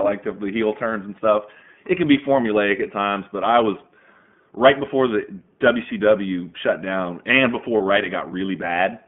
like the, the heel turns and stuff. It can be formulaic at times, but I was right before the WCW shut down and before right it got really bad.